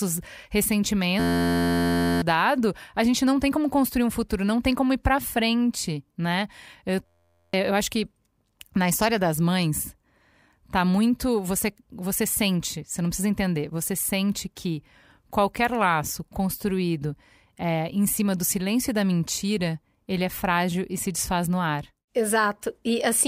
nossos ressentimentos, guardado, a gente não tem como construir um futuro, não tem como ir para frente, né? Eu, é, eu acho que na história das mães tá muito, você, você sente, você não precisa entender, você sente que qualquer laço construído é, em cima do silêncio e da mentira, ele é frágil e se desfaz no ar. Exato. E assim,